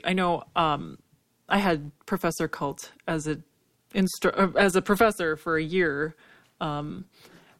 I know um, I had Professor Kalt as a instru- uh, as a professor for a year um,